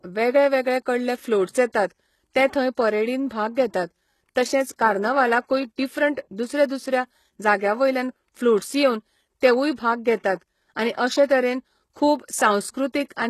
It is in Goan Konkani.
वेगळेवेगळे कडले फ्लोट्स येतात तें थंय परेडीन भाग घेतात तशेंच कार्नवलाकूय डिफरंट दुसऱ्या दुसऱ्या जाग्यां वयल्यान फ्लोट्स येवन तेंवूय भाग घेतात आनी अशें तरेन खूब संस्कृतिक